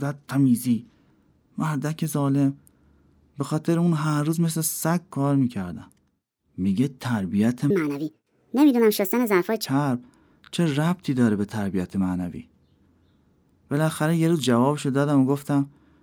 تمیزی مردک ظالم به خاطر اون هر روز مثل سگ کار میکردم میگه تربیت معنوی نمیدونم شستن ظرفای چرب چه ربطی داره به تربیت معنوی بالاخره یه روز جوابشو دادم و گفتم